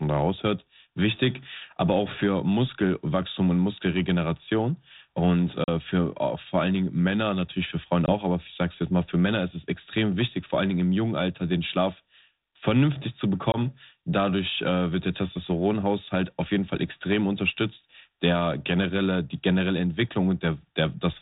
daraus hört, wichtig, aber auch für Muskelwachstum und Muskelregeneration und äh, für äh, vor allen Dingen Männer, natürlich für Frauen auch, aber ich sage es jetzt mal, für Männer ist es extrem wichtig, vor allen Dingen im jungen Alter den Schlaf vernünftig zu bekommen. Dadurch äh, wird der Testosteronhaushalt auf jeden Fall extrem unterstützt, der generelle, die generelle Entwicklung und der, der, das